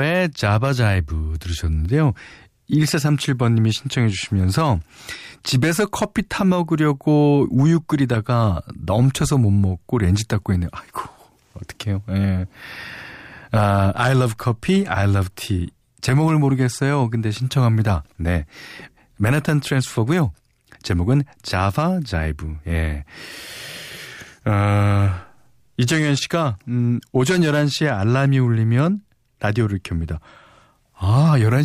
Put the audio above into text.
자바자이브 들으셨는데요. 1437번님이 신청해 주시면서 집에서 커피 타 먹으려고 우유 끓이다가 넘쳐서 못 먹고 렌즈 닦고 있네요. 아이고 어떡해요. 예. 아, I love coffee, I love tea. 제목을 모르겠어요. 근데 신청합니다. 네. 맨하튼 트랜스퍼고요. 제목은 자바 자이브. 예. 아, 이정현 씨가 음, 오전 11시에 알람이 울리면 라디오를 켭니다. 아, 11시에